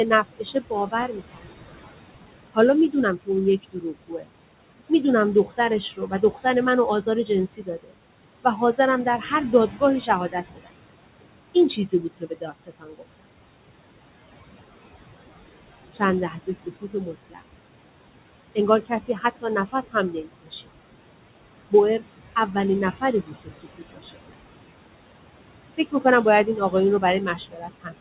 نفعش باور می کردم. حالا میدونم که اون یک دروغگوه. می دونم دخترش رو و دختر منو آزار جنسی داده و حاضرم در هر دادگاهی شهادت بدم. این چیزی بود که به دادستان گفتم. چند لحظه سکوت مطلق بود. انگار کسی حتی نفس هم نمیکشید. بوئر اولین نفری بود که سکوت را شکست. فکر میکنم باید این آقایون رو برای مشورت تنها